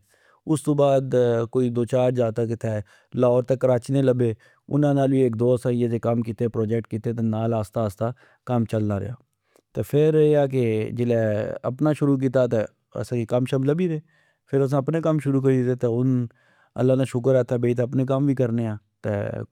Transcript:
،استو بعد کوئی دو چار جاکت اتھہ لاہور تہ کراچی نے لبے انا نال وی اک دو سئیا سے کم کیتے پروجیکٹ کیتے نال آستہ آستہ کم چلنا ریا ۔فر اے آ کہ جلہ اپنا شروع کیتا تہ ،اسا کی کم شم لبی گئے ۔فر اسا اپنے کم شروع کری تہ ہن اللہ نا شکر آ کہ اتھہ بئی تہ اپنے کم وی کرنے آتہ